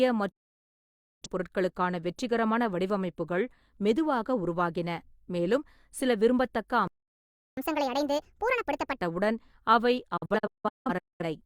மற்றும் பொருட்களுக்கான வெற்றிகரமான வடிவமைப்புகள் மெதுவாக உருவாகின, மேலும் சில விரும்பத்தக்க அம்சங்களை அடைந்து பூரணப்படுத்தப்பட்டவுடன் அவை அவ்வளவாக மாறவில்லை.